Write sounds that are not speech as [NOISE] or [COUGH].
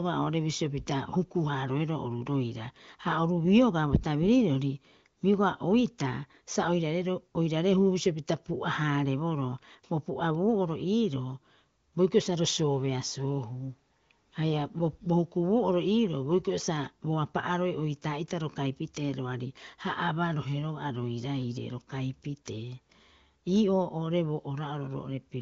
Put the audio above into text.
roga'a bisio pita huku- haaroeroo oru roira. Ha oru biogaa bo tabirirori biogaa oitaa sa oirareroe sa oirarehuu bisio pita pu'a- haareboroo. Bo pu'abuu'oro iiroo boikiro sa ro soobeasoohuu, haia [HESITATION] bo hukubuu'oro iiroo boikiro sa boa pa'aroe oitaa'ita ro kai pitee roari ha abarohe roga'a roiraire ro kai pitee. Ii'oo oo'ore bo ora'oro roo'ore